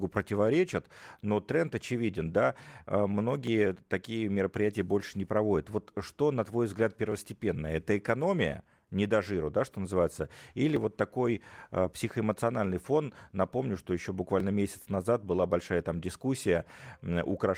противоречат, но тренд очевиден, да, а, многие такие мероприятия больше не проводят. Вот что, на твой взгляд, первостепенное? Это экономия? не до жиру, да, что называется, или вот такой э, психоэмоциональный фон. Напомню, что еще буквально месяц назад была большая там дискуссия, э, украшать